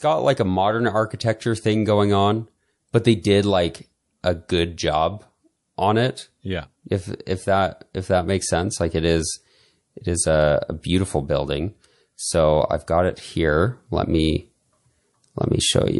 got like a modern architecture thing going on, but they did like a good job on it. Yeah. If if that if that makes sense, like it is it is a, a beautiful building. So I've got it here. Let me let me show